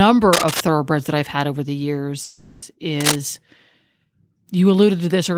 number of thoroughbreds that I've had over the years is you alluded to this